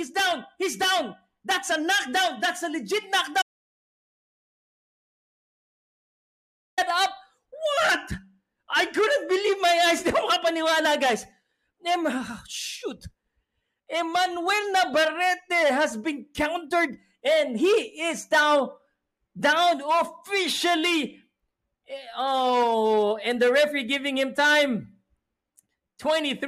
he's down. He's down. That's a knockdown. That's a legit knockdown. get up. What? guys, di ako kapaniwala guys. Em, oh, shoot. Emmanuel Navarrete has been countered and he is now down officially. Eh, oh, and the referee giving him time. 23